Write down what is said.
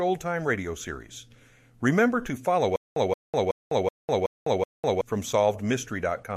old time radio series. Remember to follow from SolvedMystery.com.